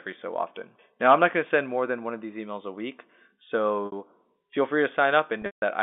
every so often. Now, I'm not going to send more than one of these emails a week, so feel free to sign up and know that I